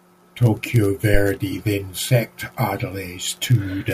Tokyo Verdy then sacked Ardiles two